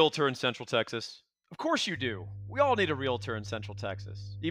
realtor in Central Texas? Of course you do. We all need a realtor in Central Texas,